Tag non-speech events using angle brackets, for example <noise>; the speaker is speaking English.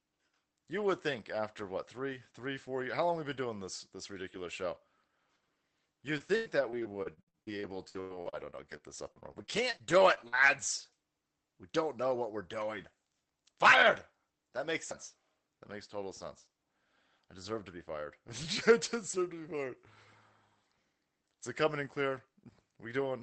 You would think after what three, three, four years? How long we been doing this this ridiculous show? You'd think that we would be able to. Oh, I don't know. Get this up and running. We can't do it, lads. We don't know what we're doing. Fired. That makes sense. That makes total sense. I deserve to be fired. <laughs> I deserve to be fired. Is it coming in clear? We doing?